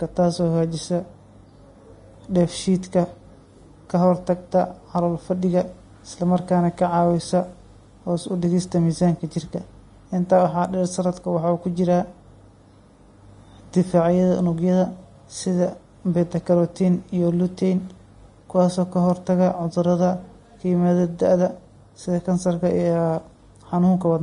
taas oo hagaajisa deef shiidka kahortagta calool fadhiga islamarkaas neh kacaawisa hoos udigista misaanka jirka. Intaad waxaa deer salaadka wuxu kujiraan difaacyadha unugyadha sidha betaclotin iyo lutein kuwaas oo kahortaga cudhuradha kaimadha daada sidha kansarka iyo xanuunka